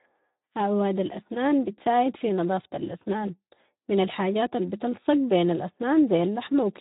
اعواد الاسنان بتساعد في نضافة الاسنان من الحاجات البتلصق بين الاسنان زي اللحمة و